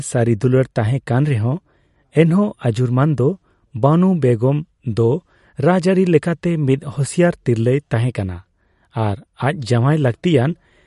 ᱥᱟᱨᱤ ᱫᱩᱞᱟᱹᱲ ᱛᱟᱸᱦᱮ ᱠᱟᱱ ᱨᱮᱦᱚᱸ, ᱮᱱᱦᱚᱸ ᱟᱡᱩᱨᱢᱟᱱᱫᱚ ᱵᱟᱱᱩ ᱵᱮᱜᱚᱢ ᱫᱚ ᱨᱟᱡᱟᱹᱨᱤ ᱞᱮᱠᱟᱛᱮ ᱢᱤᱫ ᱦᱩᱥᱤᱭᱟᱹᱨ ᱛᱤᱨᱞᱟᱹᱭ ᱛᱟᱸᱦᱮ ᱠᱟᱱᱟ ᱟᱨ ᱟᱡ ᱡᱟᱣᱟᱭ ᱞᱟᱠᱛᱤᱭᱟᱱ